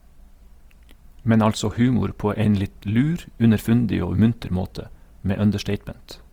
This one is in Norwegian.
Men altså humor på ein litt lur, underfundig og munter måte, med understatement.